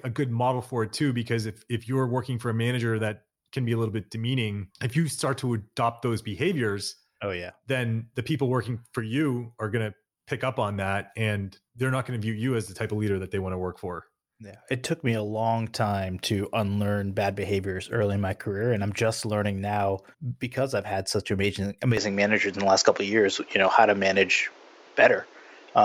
a, good model for it too, because if if you're working for a manager that can be a little bit demeaning, if you start to adopt those behaviors, oh yeah, then the people working for you are going to pick up on that, and they're not going to view you as the type of leader that they want to work for. Yeah, it took me a long time to unlearn bad behaviors early in my career, and I'm just learning now because I've had such amazing, amazing managers in the last couple of years. You know how to manage better,